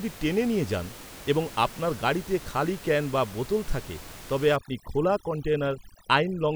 যদি টেনে নিয়ে যান এবং আপনার গাড়িতে খালি ক্যান বা বোতল থাকে তবে আপনি খোলা কন্টেইনার আইন